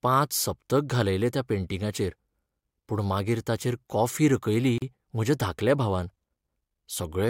पांच सप्तक घालयले त्या पेंटिंगाचेर पूण मागीर ताचेर कॉफी रकयली म्हज्या धाकल्या भावान. सगळे